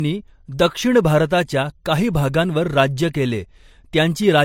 दक्षिण भारताच्या काही भागांवर राज्य केले, त्यांची